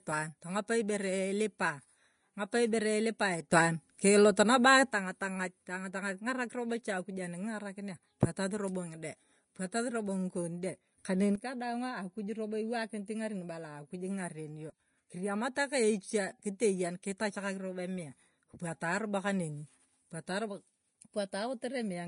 tong'op ibere ilipaa. tong'op ibere ilipaa itwaan tolot nabo atang'atangat king'arak robo cha akuj aniking'arakinia topwatasi robo ng'ide. topwatari robo ng'ikon de kaneni kadaana akuj robo iwakinit ng'aren ibala akuj king'arenio kiriamata kaechie kiteyem kitachakak mia tupwata robo kaneni. tupwata robo kaa topwata ketese mia